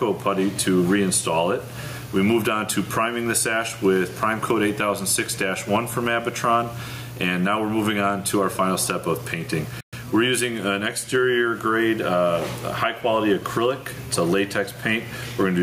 putty to reinstall it. We moved on to priming the sash with Prime Coat 8006-1 from Abatron, and now we're moving on to our final step of painting. We're using an exterior grade uh, high quality acrylic, it's a latex paint. We're gonna